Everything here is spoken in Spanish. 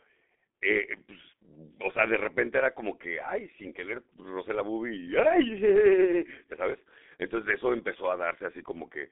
eh, pues, o sea, de repente era como que, ay, sin querer, rosé la bubi, ay, ya sabes. Entonces eso empezó a darse así como que